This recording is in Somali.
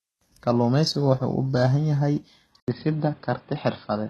Kalluumeysigu wuxuu u baahan yahay dhisidda karti xirfadeed.